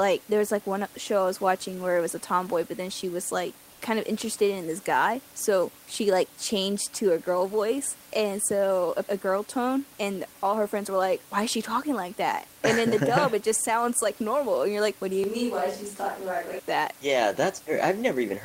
like, there was like one show I was watching where it was a tomboy, but then she was like kind of interested in this guy. So she like changed to a girl voice and so a, a, girl tone. And all her friends were like, why is she talking like that? And in the dub, it just sounds like normal. And you're like, what do you mean? Why she's talking back like that? Yeah, that's very, I've never even